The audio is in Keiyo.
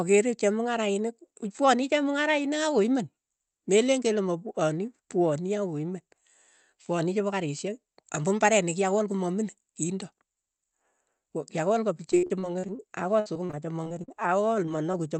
akere chemng'arainik akoi koimen. meleen kele mapwani, pwani akoi koimen, pwani chepa karishek, ambu mbaret nekiakol komaning, kindo. ko kyakol kapichek che mang'ering akol sukuma che mang'ering. akool managu che